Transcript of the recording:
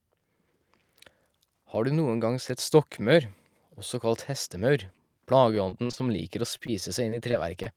Har du noen gang sett stokkmaur, også kalt hestemaur, plageånden som liker å spise seg inn i treverket?